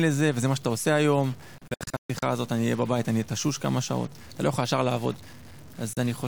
לזה, וזה מה שאתה עושה היום, ואחרי השיחה הזאת אני אהיה בבית, אני אתשוש כמה שעות. אתה לא יכול ישר לעבוד. אז אני חושב